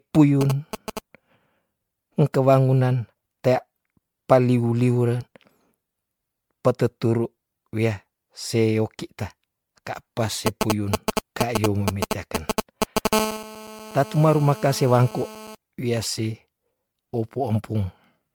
puyun engke wangunan tea paliuw- liuwrn pate turu wea se oki ta ka pa se puyun kayou memitea ken, tatume rume kase wangko wiasi opo empung,